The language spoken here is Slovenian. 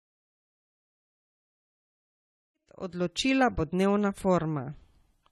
Na igrišču bo pet na pet, odločila bo dnevna forma.